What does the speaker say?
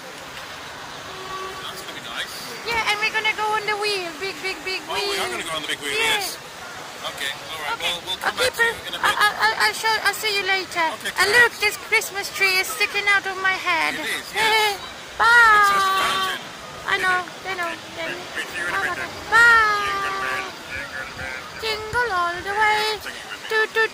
That's gonna be nice. Yeah, and we're gonna go on the wheel, big, big, big wheel. Oh, we are gonna go on big wheel. Yes. Okay, all right. Okay. Well, we'll come okay, back to you in a minute. I, I, I show, I'll see you later. Okay, and look, this Christmas tree is sticking out of my head. It is, yes. Bye. I know, I know. Then. Bye. Jingle all the way. Do, do,